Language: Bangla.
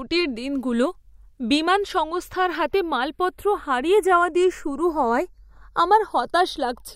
ছুটির দিনগুলো বিমান সংস্থার হাতে মালপত্র হারিয়ে যাওয়া দিয়ে শুরু হওয়ায় আমার হতাশ লাগছিল।